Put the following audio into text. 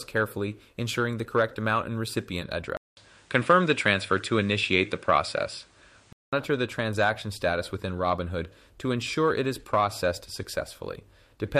carefully, ensuring the correct amount and recipient address. Confirm the transfer to initiate the process. Monitor the transaction status within Robinhood to ensure it is processed successfully. Depending